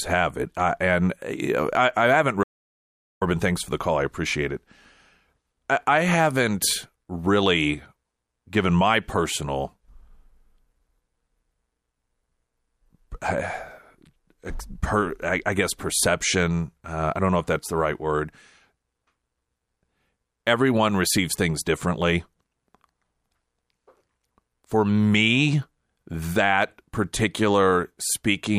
have it. and I, I haven't really Corbin, thanks for the call. I appreciate it. I haven't really given my personal per I guess perception. Uh, I don't know if that's the right word. Everyone receives things differently. For me, that particular speaking